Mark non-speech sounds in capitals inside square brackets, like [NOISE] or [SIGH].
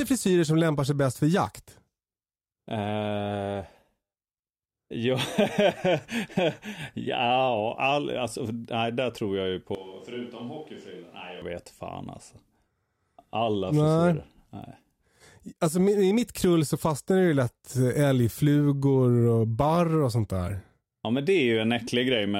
det frisyrer som lämpar sig bäst för jakt? Eh... Ja, [LAUGHS] ja all, alltså, nej, där tror jag ju på, förutom hockeyfrillan, nej jag vet fan alltså. Alla frisyrer. Nej. nej. Alltså i mitt krull så fastnar det ju lätt eh, älgflugor och barr och sånt där. Ja men det är ju en äcklig grej med